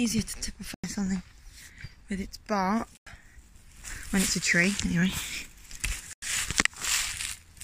easier to typify something with its bark when it's a tree, anyway,